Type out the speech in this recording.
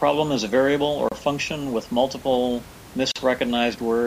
problem is a variable or function with multiple misrecognized words,